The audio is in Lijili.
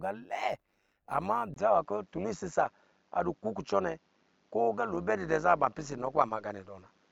aga lɛɛ ama dza nwa kɔ tuni sisa adu kuku cɔ nɛ ko agalo bɛ didɛ za ban pisɛ inɔ kɔ ba ma dɔɔ na